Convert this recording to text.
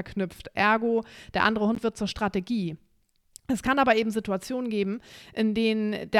verknüpft. Ergo, der andere Hund wird zur Strategie. Es kann aber eben Situationen geben, in denen der